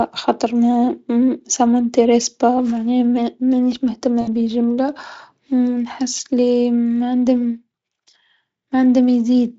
خاطر م-ميهمنيش معناه مانيش مهتمه بيه جمله، و نحس لي ما عندم، ماعندم ما يزيدني